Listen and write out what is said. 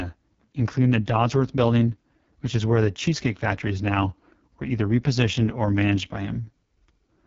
including the Dodsworth Building, which is where the Cheesecake Factory is now, were either repositioned or managed by him.